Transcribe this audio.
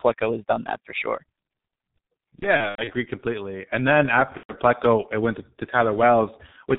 Plutko has done that for sure. Yeah, I agree completely. And then after Plutko, it went to, to, Tyler Wells, which